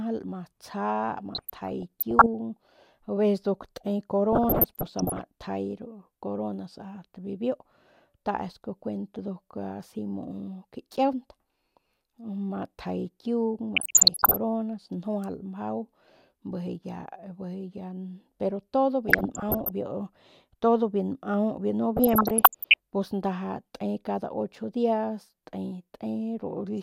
ma tsja ma tjay kiung veces nduk te coronas pus ama tjay ru coronas ast bibiu teesku nduk kuent muu kuent kakiaunt ma jay kiung ma tjay coronas njuajal mjau bijiy ya bijiy ya pero todo biu nmau biu todo biu nmau biu nobiembre ndaja te cada ocho dias te te ru